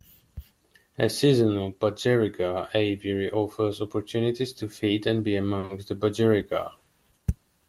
A seasonal budgerigar aviary offers opportunities to feed and be amongst the budgerigar.